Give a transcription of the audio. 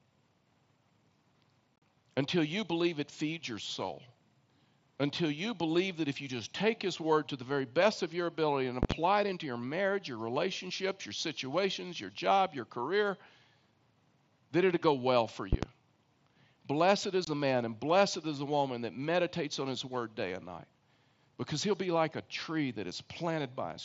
until you believe it feeds your soul, until you believe that if you just take His Word to the very best of your ability and apply it into your marriage, your relationships, your situations, your job, your career, that it'll go well for you. Blessed is the man and blessed is the woman that meditates on His Word day and night, because he'll be like a tree that is planted by a